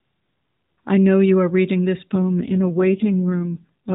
I know you are reading this poem in a waiting room of